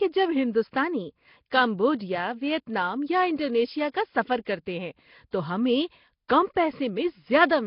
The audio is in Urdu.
کہ جب ہندوستانی کمبوڈیا، ویتنام یا انڈونیشیا کا سفر کرتے ہیں تو ہمیں کم پیسے میں زیادہ